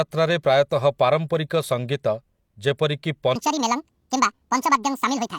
ପ୍ରାୟତଃ ପାରମ୍ପରିକ ସଙ୍ଗୀତ ଯେପରିକି ପଞ୍ଚରୀ ମେଲଂ କିମ୍ବା ପଞ୍ଚବାଦ୍ୟଂ ସାମିଲ ହୋଇଥାଏ